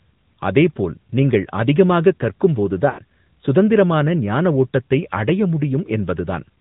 அதேபோல் நீங்கள் அதிகமாகக் கற்கும்போதுதான் சுதந்திரமான ஞானஓட்டத்தை அடைய முடியும் என்பதுதான்.